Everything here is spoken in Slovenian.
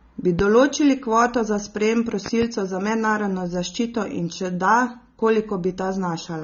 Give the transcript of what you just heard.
Bi določili kvoto za sprejem prosilcev za mednarodno zaščito in če da, koliko bi ta znašala?